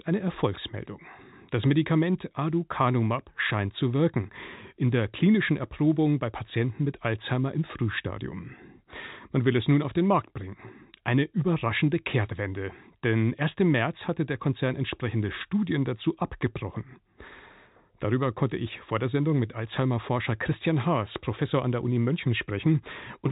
eine Erfolgsmeldung. Das Medikament Aducanumab scheint zu wirken. In der klinischen Erprobung bei Patienten mit Alzheimer im Frühstadium. Man will es nun auf den Markt bringen. Eine überraschende Kehrtwende, denn erst im März hatte der Konzern entsprechende Studien dazu abgebrochen. Darüber konnte ich vor der Sendung mit Alzheimer-Forscher Christian Haas, Professor an der Uni München, sprechen und